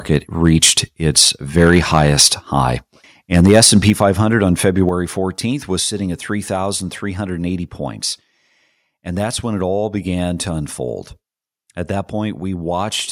market reached its very highest high. And the S&P 500 on February 14th was sitting at 3,380 points. And that's when it all began to unfold. At that point, we watched